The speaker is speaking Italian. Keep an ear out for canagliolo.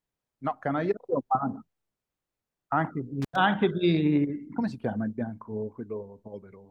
No, canagliolo, ma anche di, anche di... Come si chiama il bianco, quello povero?